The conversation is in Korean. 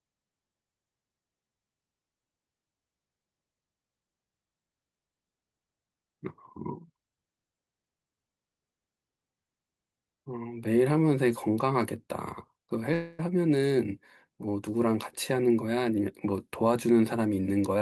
어, 어, 매일 하면 되게 건강하겠다. 그 헬스 하면은 뭐 누구랑 같이 하는 거야? 아니면 뭐 도와주는 사람이 있는 거야?